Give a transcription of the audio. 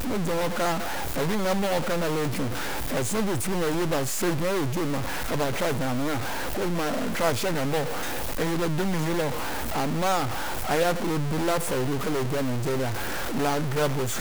nwo dzu are ñaa mbo nwoka nna laakyuñ esson ba tpu ña yi ba se akyun alajuhubma tra akyinka kokuma atra ashe bma mbo ahi du me yi lo ama ayakplo abyi la faru kala gi anigeria la gre ba usku